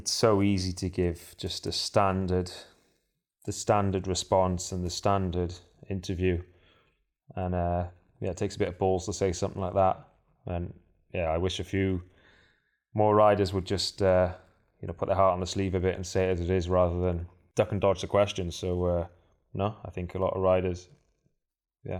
it's so easy to give just a standard, the standard response and the standard interview, and uh, yeah, it takes a bit of balls to say something like that. And yeah, I wish a few more riders would just uh, you know put their heart on the sleeve a bit and say it as it is rather than duck and dodge the question. So uh, no, I think a lot of riders, yeah,